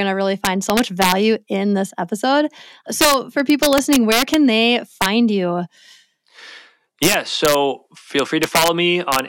going to really find so much value in this episode. So, for people listening, where can they find you? Yeah, so feel free to follow me on